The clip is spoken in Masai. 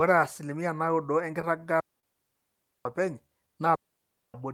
ore asilimia naaudo enkiragata ooloopeny naa liabori